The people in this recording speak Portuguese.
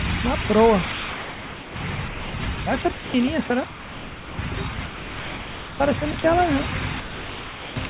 na, na proa. Essa pequenininha, será? Parecendo que ela é.